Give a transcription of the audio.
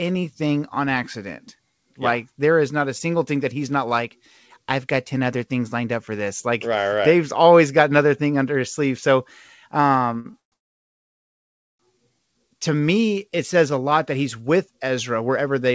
anything on accident. Yeah. Like, there is not a single thing that he's not like, I've got 10 other things lined up for this. Like, right, right. Dave's always got another thing under his sleeve. So, um, to me, it says a lot that he's with Ezra wherever they